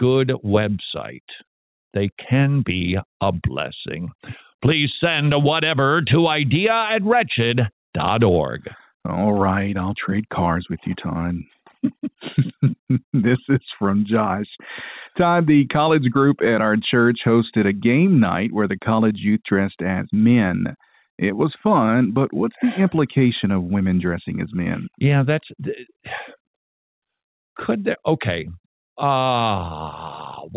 good website. They can be a blessing. Please send a whatever to idea at wretched.org. All right. I'll trade cars with you, Todd. this is from Josh. Todd, the college group at our church hosted a game night where the college youth dressed as men. It was fun, but what's the implication of women dressing as men? Yeah, that's. The, could there. Okay. Ah, uh,